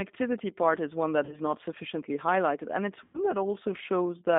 connectivity part is one that not sufficiently highlighted. And it's that also shows